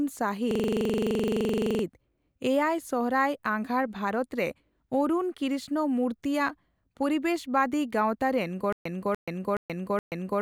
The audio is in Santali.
ᱥᱟᱹᱦᱤᱛ ᱗ᱮᱭᱟᱭᱥᱚᱦᱨᱟᱭᱼᱟᱜᱷᱟᱲ ᱵᱷᱟᱨᱚᱛᱨᱮ ᱚᱨᱩᱱ ᱠᱤᱨᱤᱥᱱᱚ ᱢᱩᱨᱛᱤ ᱟᱜ ᱯᱩᱨᱤᱵᱮᱥᱵᱟᱫᱤ ᱜᱟᱸᱣᱛᱟ ᱨᱮᱱ